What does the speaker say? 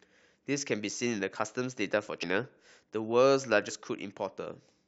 this can be seen the customs data for China the world's largest crude importer